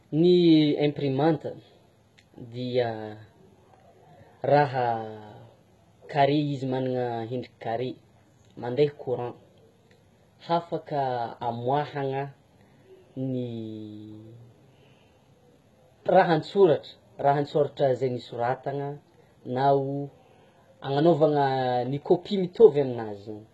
Ny imprimante, dia raha carré izy manana hendrika carré; mandeha courant; hafaka hamoahana ny raha an-tsoratra, raha an-tsoratra zegny soratana na ho hagnanaovana ny copie mitovy aminanjy zegny.